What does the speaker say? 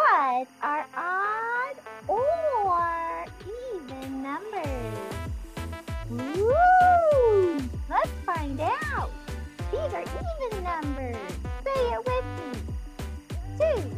What are odd or even numbers?